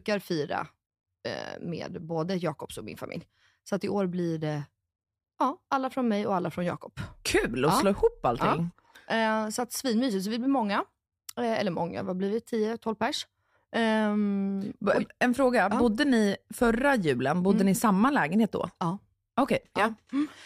fira med både Jakobs och min familj. Så att i år blir det ja, alla från mig och alla från Jakob. Kul att slå ihop allting. Ja. så att svinmysigt. Så vi blir många. eller många, vad blir vi? 10-12 pers. Um, en fråga. Ja. Bodde ni förra julen, bodde mm. ni i samma lägenhet då? Ja. Okej. Okay, ja. ja. Mm.